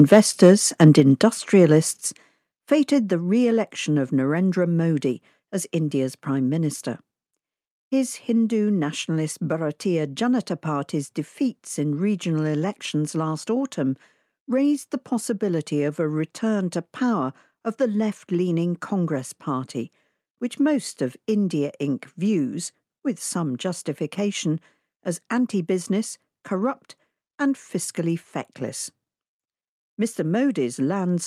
investors, and industrialists feted the re election of Narendra Modi as India's Prime Minister. His Hindu nationalist Bharatiya Janata Party's defeats in regional elections last autumn raised the possibility of a return to power of the left leaning Congress Party, which most of India Inc. views, with some justification, as anti business, corrupt, and fiscally feckless. Mr. Modi's landslide